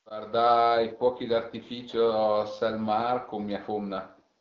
I fuochi d'artificio s'ël mar cun mia fumna